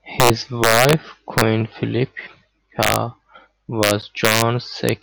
His wife, Queen Philippa, was Joan's